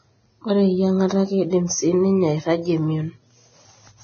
Ore eyieng'ata keidim siininye airagie emion.